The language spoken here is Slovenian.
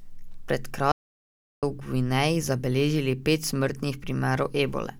Pred kratkim v Gvineji zabeležili pet smrtnih primerov ebole.